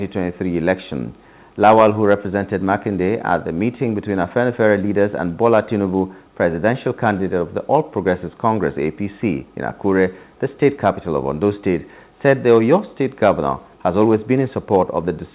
2023 election. Lawal, who represented Makinde at the meeting between Afenifere leaders and Bola Tinubu, presidential candidate of the All Progressives Congress, APC, in Akure, the state capital of Ondo State, said the Oyo State governor has always been in support of the